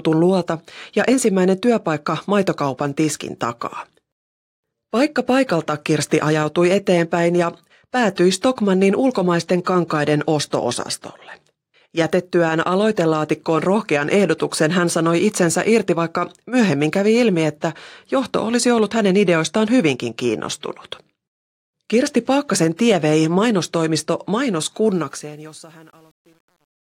luota ja ensimmäinen työpaikka maitokaupan tiskin takaa. Paikka paikalta Kirsti ajautui eteenpäin ja päätyi Stockmannin ulkomaisten kankaiden ostoosastolle. Jätettyään aloitelaatikkoon rohkean ehdotuksen hän sanoi itsensä irti, vaikka myöhemmin kävi ilmi, että johto olisi ollut hänen ideoistaan hyvinkin kiinnostunut. Kirsti Paakkasen tie vei mainostoimisto mainoskunnakseen, jossa hän aloitti aluksi